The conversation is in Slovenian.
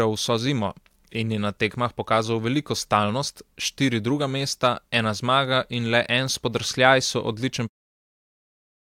vso zimo in je na tekmah pokazal veliko stalnost, štiri druga mesta, ena zmaga in le en spodrsljaj so odličen pokazatelj njegove